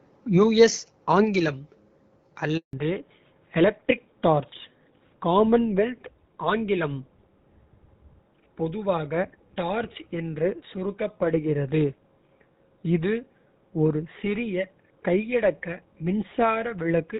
யுஎஸ் ஆங்கிலம் அல்லது electric. Torch Commonwealth ஆங்கிலம் பொதுவாக டார்ச். என்று சுருக்கப்படுகிறது இது ஒரு சிறிய கையடக்க. மின்சார விளக்கு